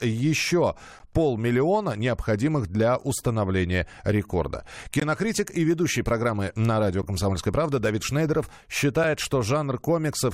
еще полмиллиона, необходимых для установления рекорда. Кинокритик и ведущий программы на радио «Комсомольская правда» Давид Шнейдеров считает, что жанр комиксов